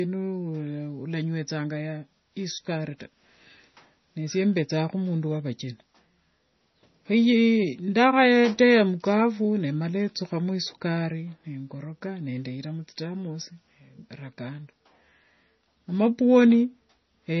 ulanywethanga ya majani taa shichira esie mbethakho mundu wavakeni, ndakhataya mukafu nemala enzukhamo isukari nengoroka nemala nzukha muthitamos nenda kando, mapwoni